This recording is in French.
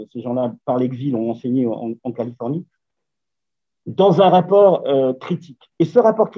ces gens-là, par l'exil, ont enseigné en, Californie, dans un rapport euh, critique. Et ce rapport